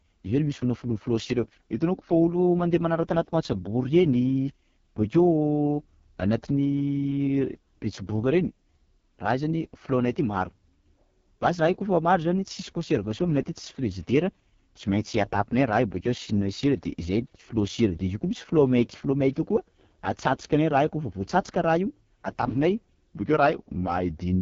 izy io zany filao filao sira, hitanao koafa olo mandeha manarato aminy matsabory reny bakeo anatiny Betsiboka reny, raha io zany filaonay aty maro basy zay koafa maro zany tsisy conservation aminay aty tsisy frigidaire, tsy maintsy atapinay raha io, bakeo asinay sira de zay filao sira, de zio koa misy filao maiky, filao maiky io koa, atsatsikanay raha io, koafa voa tsatsaky raha io, atapinay bokeo raha io maidiny